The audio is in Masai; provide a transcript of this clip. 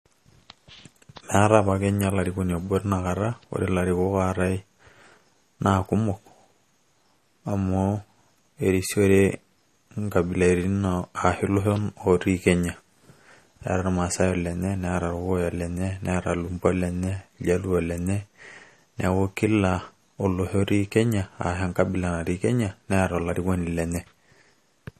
aata apa ake ninye olarikoni obo teina kata, ore ilarikok ootae naa kumok amuu.au erisiore inkabilaritin ashu iloshon otii kenya. eeta irmasai olenye, neeta irkokoyok olenye, neeta iljaluo olenye, neeku kila olosho otii kenya neeta olarikoni lenye.